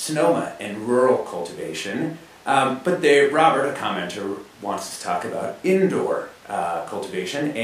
Sonoma and rural cultivation. Um, but they, Robert, a commenter, wants to talk about indoor uh, cultivation